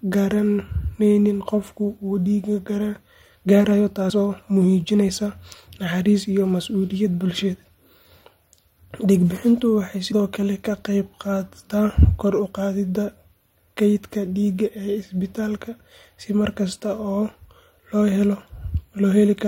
garanayn qofka uu dhiiggu gaarayo taas oo muujinaysa naxariis iyo mas’uuliyad bulsheed. Dhiig-bixintu waxay sidoo kale ka qayb qaadataa kor u qaadidda kaydka dhiigga ee isbitaallada si markasta loo heli